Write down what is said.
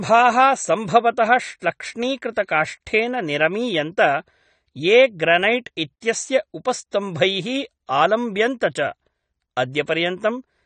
सम्भवतः श्लक्ष्णीकृतकाष्ठेन निरमीयन्त, ये ग्रनैट् इत्यस्य उपस्तम्भैः आलम्ब्यन्त च, अद्यपर्यन्तं